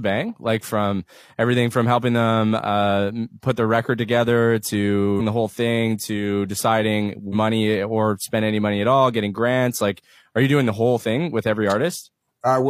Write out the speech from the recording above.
shebang, like from everything from helping them uh, put their record together to the whole thing to deciding where money or spend any money at all, getting grants. Like, are you doing the whole thing with every artist? Uh, well,